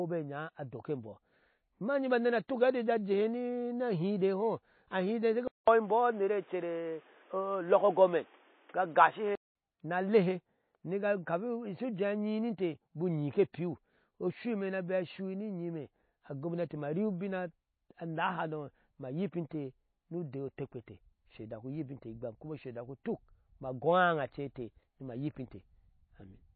be nyaa adok eimbɔɔ, amma inyime ja nɛnɛɛ tukke ni ahidei hɔɔ, ahidei shiga ahɔi eimbɔɔ aner ecer olocal government ni agashihe ni alehe niga kafin shu jee anyi ni inte bu nyi kepiu oshui imeshim bera ashui ni inyime agounati ma vii ubin anahanoi ma yipinte ni udee kuma ushe dak utuk ma gɔɔ ananna acee ete nima yikinte amin.